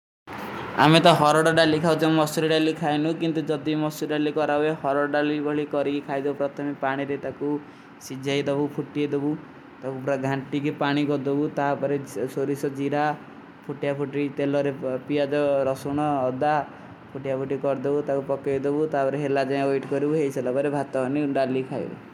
ଆମେ ତୋ ହରଡା ଡାଲୀ କହାଓ, ଜବ ମସ୍ତେରୀ ଡାଲୀ ଖାଯେ ନୁ, କିଂଟର ଜଦୀ ମସ୍ତେରୀ ଡାଲୀ କରାଓ। ହରଡା ଡାଲୀ ଗଈ ଖାଯୀ ଦୋ ପ୍ରତମା, ପାନେ ନେ ତକ କୁଛ ସିଜାଈ ଦୋଭୂ, ଫୁଟ୍ତିଯ ଦୋଭୂ, ତକ ଗାଂଟୀ କୀ ପାନୀ ଗଈ ଦୋଭୂ। ତା ପର ସୋରୀଶା, ଜୀରା, ଫୁଟ୍ଯା-ଫୁଟ୍ଯୀ ତେଲ ଔର ପ୍ଯାଜା, ରସୋନ, ହଦ୍ଦା ଫୁଟ୍ଯା-ଫୁଟ୍ଯୀ କର ଦୋଗୀ। ତା ପକେ ଦୋଗୀ, ତା ପର ହେଲା ଜାଏଁ ଵୈଟ କରୋଗୀ ହୈ ଛଲା ବାରେ ଭାତ ଥୋନେ ଉନ ଡାଲୀ ଖାଯୋ।